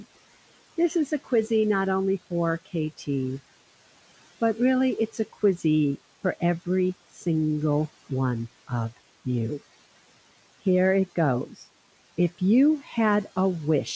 This is a quizzie not only for KT, but really it's a quizzie for every single one of you. Here it goes. If you had a wish